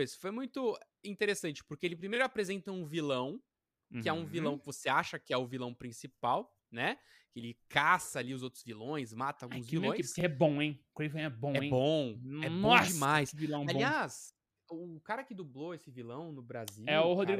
foi muito interessante, porque ele primeiro apresenta um vilão, que uhum. é um uhum. vilão que você acha que é o vilão principal, né? Que ele caça ali os outros vilões, mata alguns Ai, que vilões. Que é bom, hein? Craven é bom, é hein? Bom, é Nossa, bom demais. Aliás, bom. o cara que dublou esse vilão no Brasil. É o Rodrigo